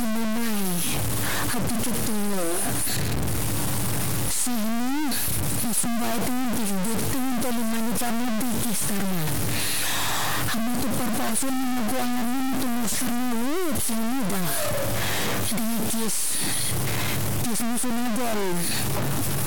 mamai ap di kepto si ning di sumrai ting onti doti ting liman dit larna ap di kes tarma ap mato parpar sou anlon wang larna mato nos larna wuu epsa mida diki kes kes ma suna del